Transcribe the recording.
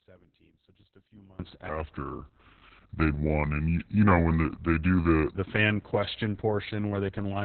2017. So just a few months after they'd won, and you, you know when the, they do the the fan question portion where they can line